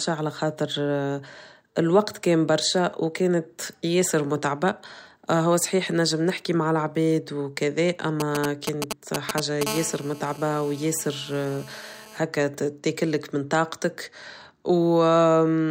على خاطر الوقت كان برشا وكانت ياسر متعبة هو صحيح نجم نحكي مع العباد وكذا أما كانت حاجة ياسر متعبة وياسر هكا تاكلك من طاقتك